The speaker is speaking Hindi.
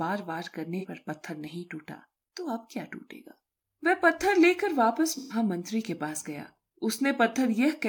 बार वार करने पर पत्थर नहीं टूटा तो अब क्या टूटेगा वह पत्थर लेकर वापस महामंत्री के पास गया उसने पत्थर यह